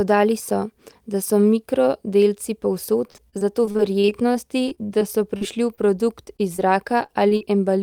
Dodali so, da so mikrodelci povsod, zato verjetnosti, da so prišli v produkt iz zraka ali